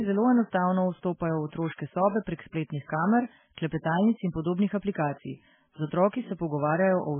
zelo enostavno vstopajo v otroške sobe prek spletnih kamer, klepetalnic in podobnih aplikacij: 'Z otroki se pogovarjajo o